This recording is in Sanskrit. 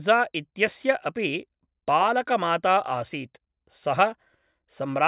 मिर्ज़ा इत्यस्य अपि पालकमाता आसीत्, सः सम्राजः